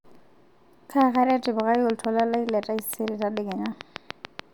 kaakata etipikaki oltuala lai letaisere tedekenya